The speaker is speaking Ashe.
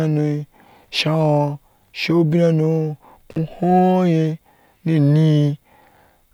hano shaho sai binnano uhyooye, neni